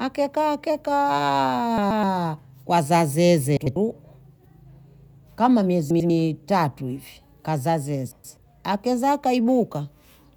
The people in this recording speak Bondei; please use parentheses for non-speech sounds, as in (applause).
Akekaa (hesitation) kekaaaa waza zeze tu, kama miezi (hesitation) miii tatu hivi kaza zeze, akeza kaibuka,